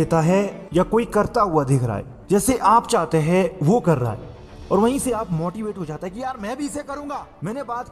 देता है या कोई करता हुआ दिख रहा है जैसे आप चाहते हैं वो कर रहा है और वहीं से आप मोटिवेट हो जाता है कि यार मैं भी इसे करूंगा मैंने बात